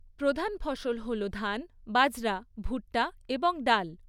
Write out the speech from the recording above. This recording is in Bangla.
প্রধান ফসল হল ধান, বাজরা, ভুট্টা এবং ডাল।